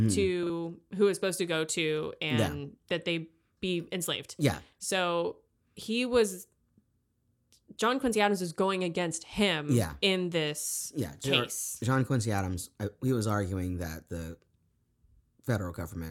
to who was supposed to go to and yeah. that they be enslaved. Yeah. So he was John Quincy Adams is going against him yeah. in this yeah, case. John Quincy Adams, he was arguing that the federal government